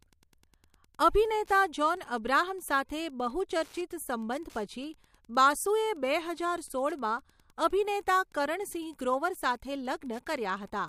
અભિનેતા જ્હોન અબ્રાહમ સાથે બહુ ચર્ચિત સંબંધ પછી, બાસુએ બે હજાર સોળમાં અભિનેતા કરણ સિંહ ગ્રોવર સાથે લગ્ન કર્યા હતા.